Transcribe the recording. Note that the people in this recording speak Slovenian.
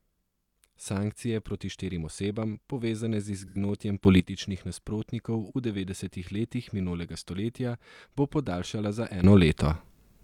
Sankcije proti štirim osebam, povezane z izginotjem političnih nasprotnikov v devetdesetih letih minulega stoletja, bo podaljšala za eno leto.